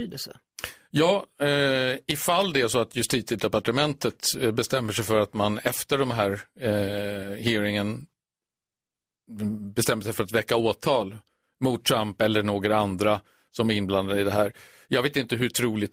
betydelse. Ja, eh, ifall det är så att justitiedepartementet eh, bestämmer sig för att man efter de här eh, hearingen bestämmer sig för att väcka åtal mot Trump eller några andra som är inblandade i det här. Jag vet inte hur troligt